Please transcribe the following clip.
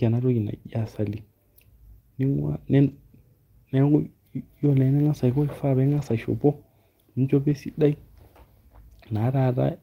enatoki naji asali. Neeku yiolo naa eningas aiko. Kifaa pee ingas aishopo, ninchopo esidai, naa taata